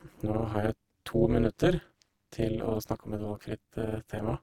Nå har jeg to minutter til å snakke om et valgfritt tema.